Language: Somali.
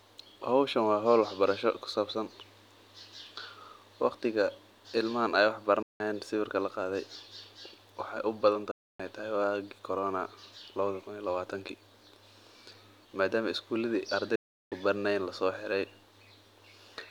Howshan waa howl wax barasho, waqtiga waa waagi corona, madama iskulada lasoo xire